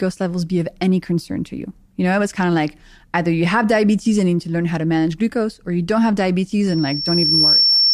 levels be of any concern to you. You know, it was kind of like either you have diabetes and need to learn how to manage glucose, or you don't have diabetes and like don't even worry about it.